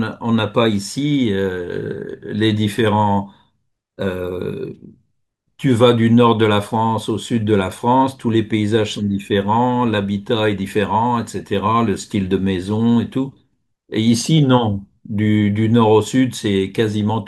a- on n'a pas ici euh, les différents. euh, tu vas du nord de la France au sud de la France, tous les paysages sont différents, l'habitat est différent, etc. Le style de maison et tout. Et ici, non. Du, du nord au sud, c'est quasiment